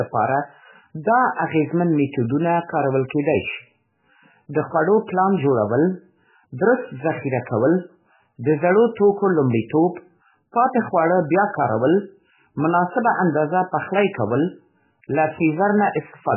لپاره دا اغېزمن میتودونه کارول کېدای شي: د خوړو پلان جوړول درست ذخیره کول، د زړو توکو لومړيتوب، پاتې خواړه بیا کارول، مناسبه اندازه پخلی کول، له فریزر نه استفاده